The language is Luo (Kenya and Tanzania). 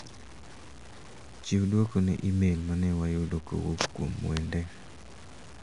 Chiw duoko ne imel mane wayudo kowuok kuom Mwende.